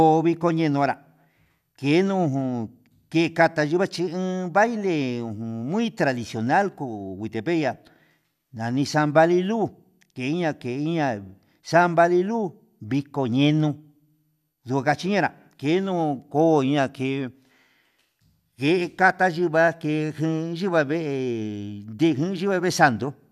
ko viko ñe'e nonrá kenuu jun ke kata yingua ché un baile muy tradicional kuu huitepec ya'a ni san valilu keiña keiña san vali luu viyeno nduka chineunrá, kenu kuña ke ngue kata yiva jen yuu ngua vee yungua vee santo.